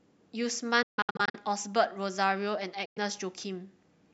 Yusman Aman Osbert Rozario and Agnes Joaquim